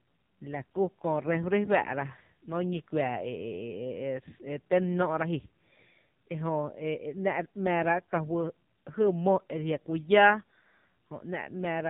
La kú köö re frí faa’rá ´nó ñí kuⱥⱥ e e e té nó’ra ji ejö e ‘nⱥ’ re ‘mⱥ ráá’ ka juý jý mó e a jia’ ku lláá jö ‘nⱥ’ re ‘mⱥrá